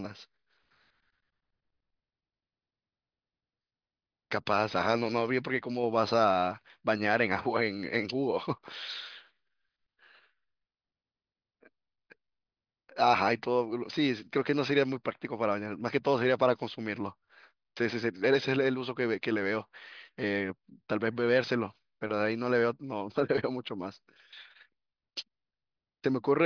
zonas. Capaz, ajá, no, no, bien, porque cómo vas a bañar en agua, en, en jugo. Ajá, y todo, sí, es- creo que no sería muy práctico para bañar, más que todo sería para consumirlo. Sí, sí, sí, ese es el, el uso que, ve- que le veo. Eh, tal vez bebérselo, pero de ahí no le veo, no, no le veo mucho más. Se me